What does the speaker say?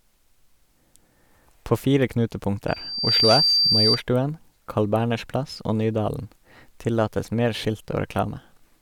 På fire knutepunkter, Oslo S, Majorstuen, Carl Berners plass og Nydalen, tillates mer skilt og reklame.